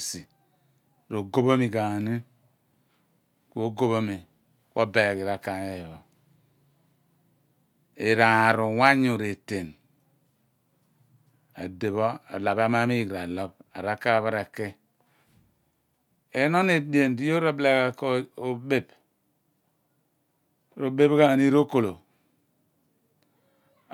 esi rogo phomu ghan ni ku ogophomi ku obeghi rakaany pho iphen pho iraar uwanyu reten ade pho alaphia raloph arakaany pho reki ehnon edien di abuan robile ghan kobeph robeph ghan ni rokolo,